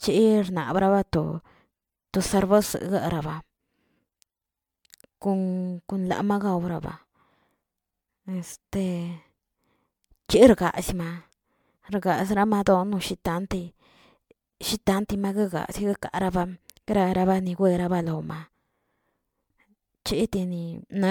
yirnabrawni to to sarbas araba, kon- kon lamagayraba chergazma rgazramadon bshitante shitante mague gaygaraban rarabuen raraban libuena magoma chetini